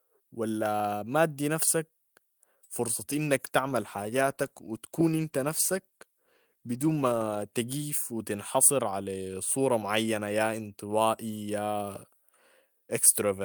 ولا مادي نفسك فرصة انك تعمل حاجاتك و تكون انت نفسك بدون ما تقيف و تنحصر على صورة معينة يا انت انطوائي يا- extrovert،